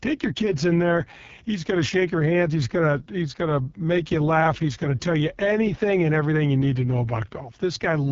Take your kids in there. He's going to shake your hands. He's going to he's going to make you laugh. He's going to tell you anything and everything you need to know about golf. This guy